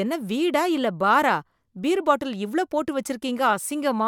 இதென்ன வீடா இல்ல பாரா? பீர் பாட்டில் இவ்ளோ போட்டு வெச்சிருக்கீங்க, அசிங்கமா.